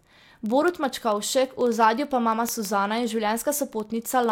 Borut Mačkovšek, v ozadju pa mama Suzana in življenjska sopotnica